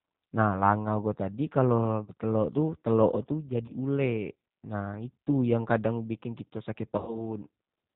Nah langau ko tadi kalau betelok tu, telok tu jading ulek nah itu yang kadang bikin kito sakit perut